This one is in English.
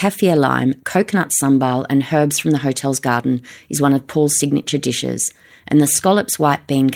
kaffir lime, coconut sambal, and herbs from the hotel's garden is one of Paul's signature dishes, and the scallops white bean